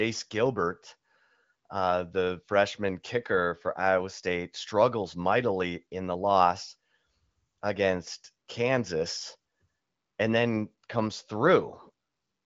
Jace Gilbert uh, the freshman kicker for Iowa State struggles mightily in the loss against Kansas and then comes through